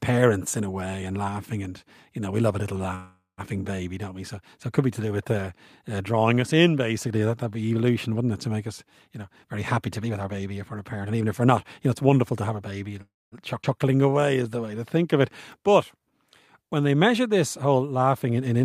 parents in a way and laughing, and you know we love a little laughing baby, don't we? So, so it could be to do with uh, uh, drawing us in, basically. That that'd be evolution, wouldn't it, to make us, you know, very happy to be with our baby if we're a parent, and even if we're not, you know, it's wonderful to have a baby. Chuck, chuckling away is the way to think of it, but when they measured this whole laughing in, in